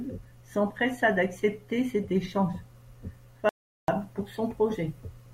s’empressa d'accepter cet échange favorable pour son projet.